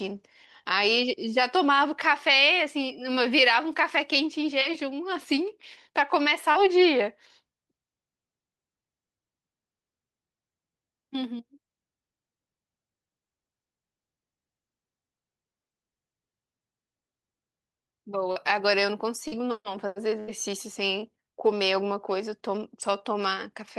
Aí já tomava o café, assim, numa- virava um café quente em jejum, assim, para começar o dia. Boa. Agora eu não consigo não fazer exercício sem comer alguma coisa, tom- só tomar café